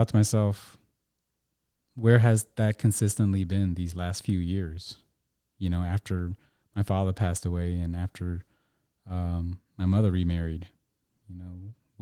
to myself, where has that consistently been these last few years? You know, after my father passed away and after um, my mother remarried, you know,